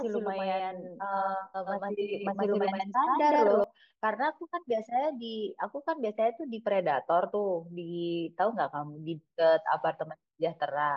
masih lumayan eh, eh, masih masih lumayan standar loh karena aku kan biasanya di aku kan biasanya tuh di Predator tuh di tahu nggak kamu di deket apartemen sejahtera